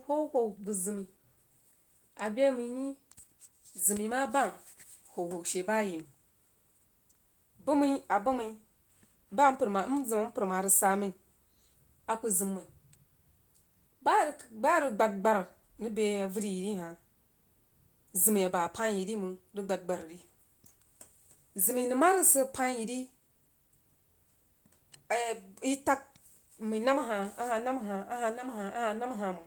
hwo hwo bəg zimi'i. A be məi ri zimii ma bam hwohwo she ba yei məng bəg məi a bəg məi ba a zim a mpər ma rəg sa məi aka zim məi ba rəg ba rəg gbad gbar n rəg bəi a vəri yi ri hah zimi aba pain yi ri məng rəg gbad gbar ri zim nəm ma rəg sig painyiri i tag yi ahah nabmahah a hah nabma hah ahah nabma hah məng.